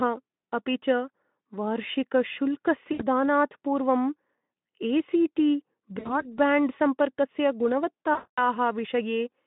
अपि च वार्षिकशुल्कस्य दानात् पूर्वं ए सी टी ब्रोड्ब्याण्ड्सम्पर्कस्य गुणवत्तायाः विषये